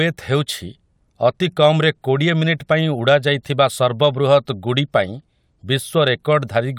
Kuwait ହେଉଛି ଅତି କମରେ କୋଡ଼ିଏ ମିନିଟ୍ ପାଇଁ ଉଡ଼ାଯାଇଥିବା ସର୍ବ ବୃହତ୍ ଗୁଡ଼ି ପାଇଁ ବିଶ୍ୱରେକର୍ଡଧାରୀ